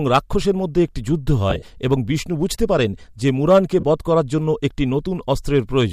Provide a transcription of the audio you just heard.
রাক্ষসের মধ্যে একটি যুদ্ধ হয় এবং বিষ্ণু বুঝতে পারেন যে মুরানকে বধ করার জন্য একটি নতুন অস্ত্রের প্রয়োজন।